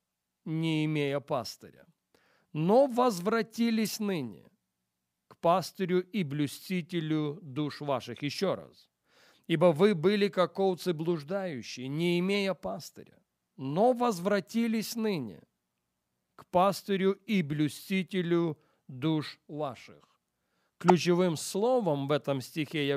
не имея пастыря, но возвратились ныне, пастырю и блюстителю душ ваших». Еще раз. «Ибо вы были, как овцы блуждающие, не имея пастыря, но возвратились ныне к пастырю и блюстителю душ ваших». Ключевым словом в этом стихе